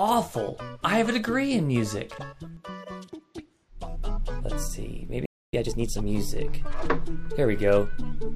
awful. I have a degree in music. Maybe I just need some music. Here we go.